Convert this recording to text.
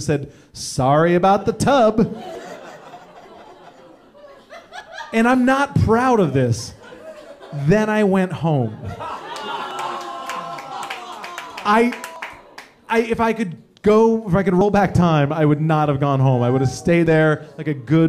said, Sorry about the tub. And I'm not proud of this. Then I went home. I, I, if I could go if I could roll back time, I would not have gone home. I would have stayed there like a good